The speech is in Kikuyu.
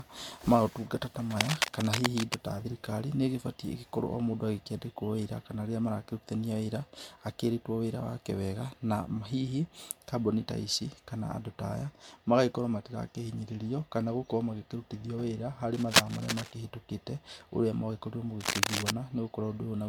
motugata ta maya kana hihi indo ta thirikari, nĩ ĩbatiĩ igĩkorwo o mũndũ akĩandĩkwo kana rĩrĩa marakĩrutania wĩra, akĩĩrĩtwo wĩra wake wega na hihi kambũni ta ici kana andũ ta aya magagĩkorwo matirakĩhinyĩrĩrio kana gũkorwo makĩrutithio wĩra harĩ mathaa marĩa mahĩtũkĩte ũrĩa mwakorirwo mũkĩiguana. Nĩ gũkorwo ũndũ uyu